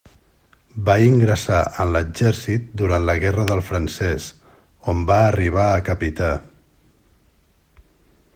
Va ingressar en l'exèrcit durant la Guerra del Francès, on va arribar a capità.